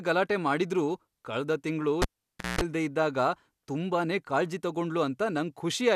ಗಲಾಟೆ ಮಾಡಿದ್ರೂ ಕಳ್ದ ತಿಂಗ್ಳು ಉಷಾರಿಲ್ದೆ ಇದ್ದಾಗ ತುಂಬಾನೇ ಕಾಳ್ಜಿ ತಗೊಂಡ್ಳು ಅಂತ ನಂಗ್ ಖುಷಿ